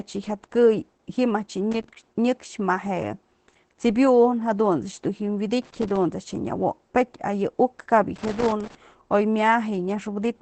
a'ax yë jyatkëy ji'im a'ax yë nyëk- nyëkxë ma je'e t'sëbyujën jadun a'ax dun wi'idityë jadunt's a'ax je nyëwop petyë a yë uk kap yë jyadunë oymyajë nyax wi'idityë